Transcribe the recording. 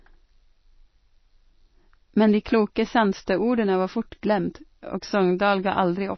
Men de kloke Sandstø-ordene var fort glemt, og Sogndal ga aldri